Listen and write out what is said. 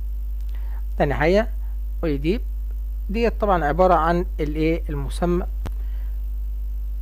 ده نهاية ويديب ديت طبعا عبارة عن الإيه المسمى